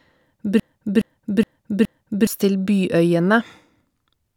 til byøyene.